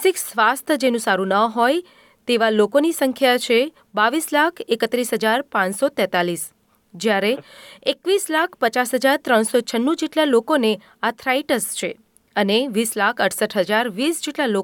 માનસિક સ્વાસ્થ્ય જેનું સારું ન હોય તેવા લોકોની સંખ્યા છે બાવીસ લાખ એકત્રીસ હજાર પાંચસો તેતાલીસ જ્યારે એકવીસ લાખ પચાસ હજાર ત્રણસો છન્નું જેટલા લોકોને આર્થરાઇટસ છે અને વીસ લાખ અડસઠ હજાર વીસ જેટલા